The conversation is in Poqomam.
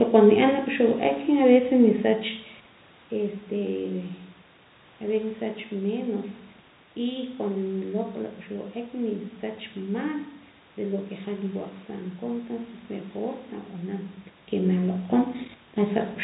cuando ni'an la k'uxb'al wa'ek aveces ni sach aves ni sach menos y cuando niloq' la k'ueb'al wa'ek nisach maas de lo ke han niwaqsaam koon entonces mejor nab'anam ke naloq'om la sa